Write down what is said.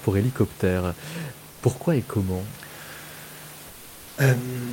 pour hélicoptère. Pourquoi et comment